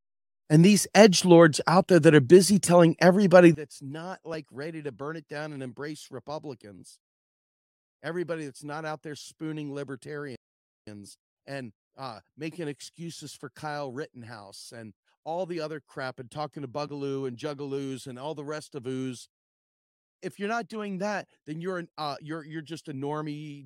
and these edge lords out there that are busy telling everybody that's not like ready to burn it down and embrace Republicans, everybody that's not out there spooning libertarians and uh, making excuses for Kyle Rittenhouse and all the other crap and talking to Boogaloo and juggaloos and all the rest of ooze. If you're not doing that, then you're an uh, you're you're just a normie,